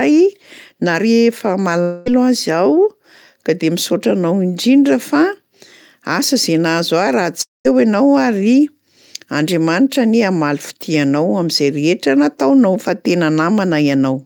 anahy na rehefa malahelo aza aho. Ka de misaotra anao indrindra fa asa zay nahazo ahy raha tsy teo ianao ary Andriamanitra anie hamaly fitia anao am'zay rehetra nataonao, fa tena namana ianao.”